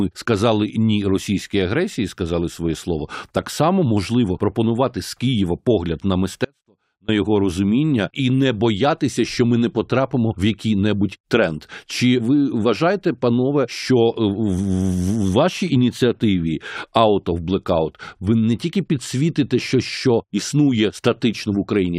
ми сказали ні російській агресії, сказали своє слово, так само можливо пропонувати з Києва погляд на мистецтво, на його розуміння і не боятися, що ми не потрапимо в який-небудь тренд. Чи ви вважаєте, панове, що в вашій ініціативі Out of Blackout ви не тільки підсвітите що, що існує статично в Україні,